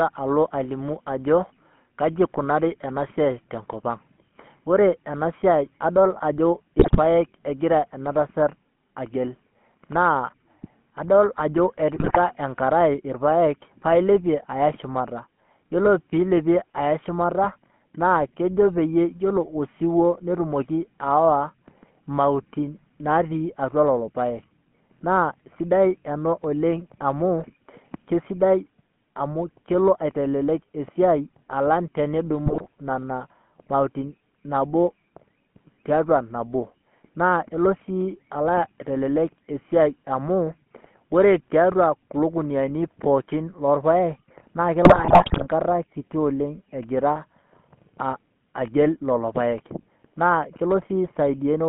siai enikunari te nkop naa kadol ninye ajo irpaek egelita ina pee egira ailepie enkkai pee eya osiuo suut. Na keya erishat dorop tenitumia ina oitoi amu irpaek otoito neaku keitasioyo osiuo